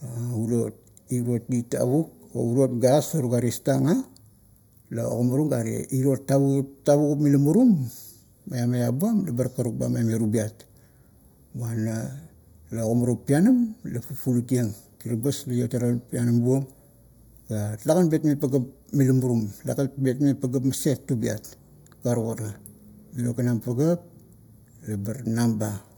uro, iriot i tavuk, o urot gas la tuga tiestang a, la ogamarung gare, iro tavukip, tavukup mila murum, maiam eap buam labar karuk ba maime tubiat. Muana la ogimarung pianam, la fufulutieng. Kiribas la iot ara na pianam buong ga talagan betmeng pagaap mila murum. talagan betmeng pagap maset tubiat, karukara, mirio ganam pagap lebar nam ba.